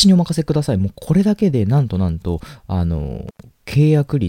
にお任せください。もうこれだけで、なんとなんと、あの、契約